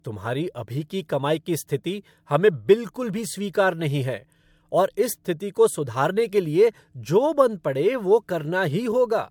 तुम्हारी अभी की कमाई की स्थिति हमें बिल्कुल भी स्वीकार नहीं हैं और इस स्थिति को सुधारने के लिए जो बन पड़े वो करना ही होगा।